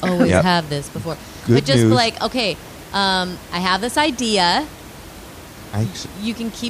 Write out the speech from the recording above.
always Yep. have this before." Good but just news. like, "Okay, um, I have this idea. You can keep